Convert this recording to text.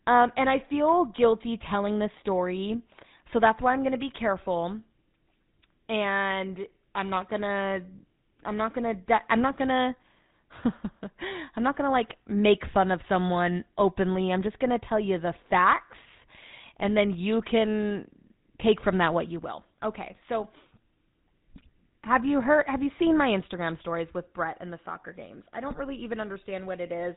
Um, and I feel guilty telling this story, so that's why I'm gonna be careful, and I'm not gonna I'm not gonna de- I'm not gonna I'm not gonna like make fun of someone openly. I'm just gonna tell you the facts, and then you can take from that what you will. Okay, so have you heard have you seen my Instagram stories with Brett and the soccer games? I don't really even understand what it is.